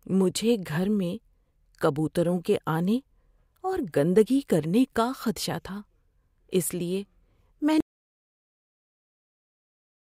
مجھے گھر میں کبوتروں کے آنے اور گندگی کرنے کا خدشہ تھا اس لیے میں